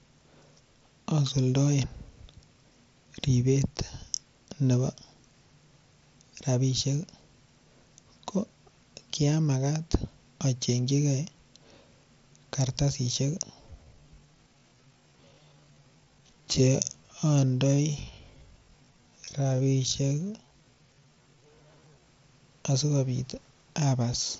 asuldaen ribet nebo rabisiek ko kiamagat a chengchigei kartasisyek Che andoi rabisiek asikobit abas